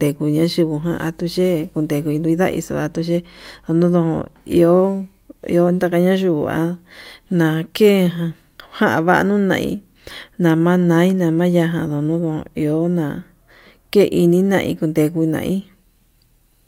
kundeña yinguu ngan atuye kundeku nunayu ye onodon iho iho nakanayuu kua nakejan janvanuu, nai nama nai nindamaya jan yunuu nuu iho na'a ke inina kundeku nai.